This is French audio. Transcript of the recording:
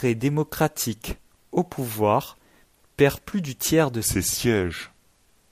démocratique, au pouvoir, perd plus du tiers de ses sièges.